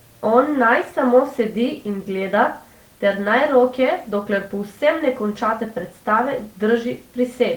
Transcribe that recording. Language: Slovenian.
On naj samo sedi in gleda ter naj roke, dokler povsem ne končate predstave, drži pri